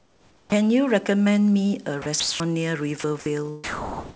can you recommend me a restaurant near Rivervale Mall